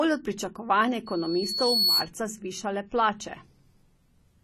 bolj od pričakovanj ekonomistov marca zvišale plače.